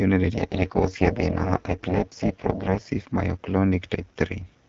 cionereria irĩkũ cia thĩna wa Epilepsy progressive myoclonic type 3?